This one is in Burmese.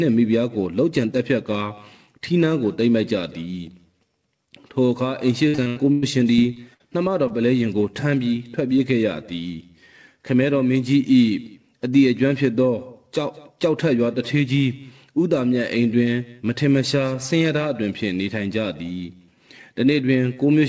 နှင့်မိဖုရားကိုလှုပ်ကြံတက်ဖြတ်ကာထီးနန်းကိုတိမ့်မိုက်ကြသည်ထိုအခါအိမ်ရှိဆန်ကိုမျိုးရှင်သည်နှမတော်ပလဲရင်ကိုထမ်းပြီးထွက်ပြေးခဲ့ရသည်ခမဲတော်မင်းကြီးဤအတီအကျွမ်းဖြစ်သောကြောက်ကြောက်ထက်ရွာတထေးကြီးဥဒာမြတ်အိမ်တွင် မထင်မရှားဆင်းရဲသားအတွင်ဖြင့်နေထိုင်ကြသည် တနေ့တွင် ကိုမျိုး